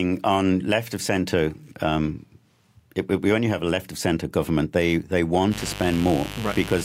on left of centre, um, it, we only have a left of centre government. They they want to spend more right. because